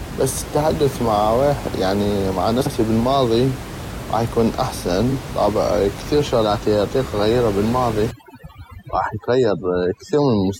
بس التحدث مع ويحد يعني مع نفسي بل الماضي غاح اكون احسن طابع كثيغ شغلات اذا اطيق اغيرة بل الماضي غاح يغير كثير من